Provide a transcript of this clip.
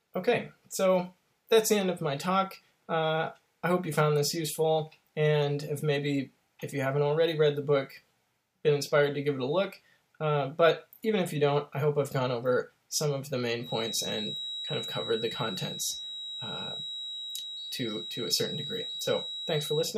Okay, so that's the end of my talk. Uh, I hope you found this useful, and if maybe if you haven't already read the book, been inspired to give it a look. Uh, but even if you don't, I hope I've gone over some of the main points and kind of covered the contents uh, to to a certain degree. So. Thanks for listening